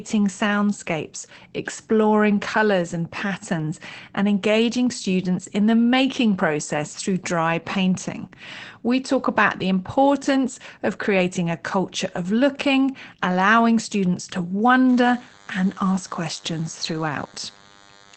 soundscapes, exploring colours and patterns and engaging students in the making process through dry painting. We talk about the importance of creating a culture of looking, allowing students to wonder and ask questions throughout.